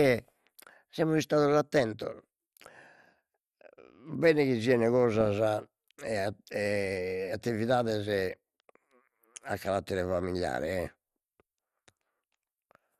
semus istados attentos, beni chi sien cosas e attividades a carattere familiare